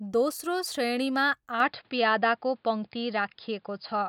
दोस्रो श्रेणीमा आठ प्यादाको पङ्क्ति राखिएको छ।